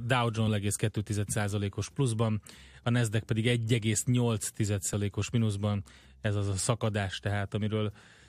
Dow Jones 0,2%-os pluszban, a Nasdaq pedig 1,8%-os mínuszban. Ez az a szakadás tehát, amiről